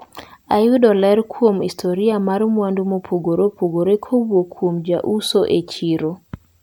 Ayudo ler kuom historia mar mwandu mopogre opogre kowuok kuom jauso e chiro.